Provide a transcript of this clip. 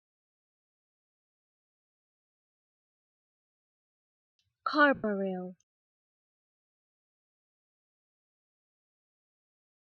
Carbaryl